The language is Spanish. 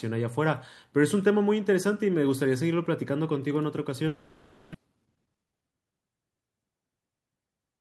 allá afuera. Pero es un tema muy interesante y me gustaría seguirlo platicando contigo en otra ocasión.